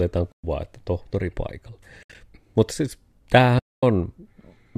otetaan kuva, että tohtori paikalla. Mutta siis tämähän on